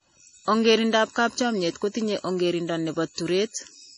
Ongerintokap chomnye kutinyei ongerinto nipo turet.